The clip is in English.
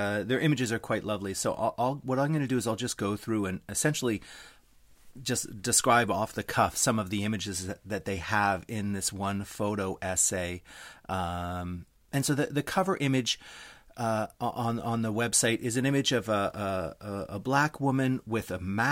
uh, their images are quite lovely. So, I'll, I'll, what I'm going to do is I'll just go through and essentially just describe off the cuff some of the images that they have in this one photo essay. Um, and so the, the cover image uh, on on the website is an image of a, a, a black woman with a